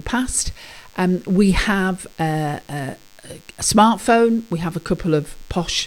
past, um, we have a, a, a smartphone, we have a couple of posh